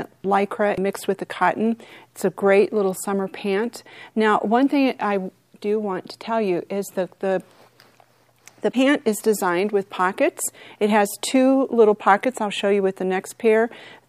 lycra mixed with the cotton. It's a great little summer pant. Now one thing I do want to tell you is that the the pant is designed with pockets. It has two little pockets I'll show you with the next pair.